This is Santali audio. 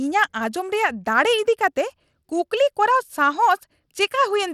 ᱤᱧᱟᱜ ᱟᱧᱡᱚᱢ ᱨᱮᱭᱟᱜ ᱫᱟᱲᱮ ᱤᱫᱤ ᱠᱟᱛᱮ ᱠᱩᱠᱞᱤ ᱠᱚᱨᱟᱣ ᱥᱟᱦᱚᱥ ᱪᱮᱠᱟ ᱦᱩᱭᱮᱱ